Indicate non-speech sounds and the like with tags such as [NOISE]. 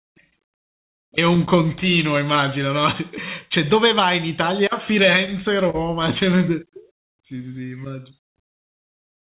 È un continuo immagino, no, [LAUGHS] cioè dove vai in Italia? Firenze, Roma, cioè [LAUGHS] sì, sì, sì immagino.